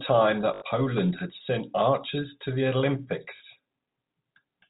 time that Poland had sent archers to the Olympics.